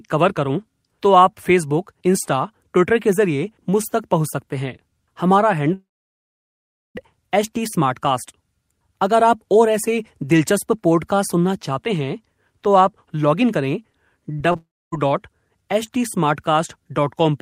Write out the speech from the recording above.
cover करूं, तो आप फेसबुक इंस्टा ट्विटर के जरिए मुझ तक पहुंच सकते हैं हमारा हैंडल एच टी अगर आप और ऐसे दिलचस्प पॉडकास्ट सुनना चाहते हैं तो आप लॉग इन करें डब्ल्यू